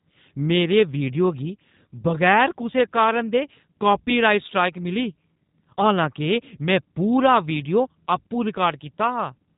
मेरे वीडियो गी बगैर कुसै कारण दे कॉपीराइट स्ट्राइक मिली। हालांके में पूरा वीडियो आपूं रिकार्ड कीता हा।